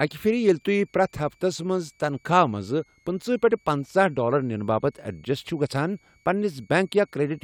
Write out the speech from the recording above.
اکہِ پھر ییٚلہِ تُہۍ پرٛٮ۪تھ ہفتس منٛز تنخواہ منٛز پٕنٛژٕہہ پٮ۪ٹھ پنژاہ ڈالر نِنہٕ باپَتھ ایڈجسٹ چھوٕ گژھان، پنٛنِس بٮ۪نٛک یا کرٛیٚڈِٹ